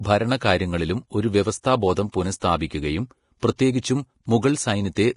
ഭരണകാര്യങ്ങളിലും ഒരു വ്യവസ്ഥാബോധം പുനഃസ്ഥാപിക്കുകയും, പ്രത്യേകിച്ചും മുഗൾസൈന്യത്തെ